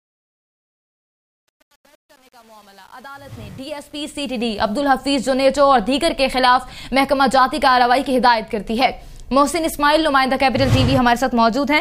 میں رکھنے اور جھوٹا مقدمہ درج کرنے کا معاملہ عدالت نے D S P C T D Abdul Hafeez Junejo اور دیگر کے خلاف محکمہ جاتی کارروائی کی ہدایت کرتی ہے محسن اسماعیل نمائندہ کیپٹل ٹی وی ہمارے ساتھ موجود ہیں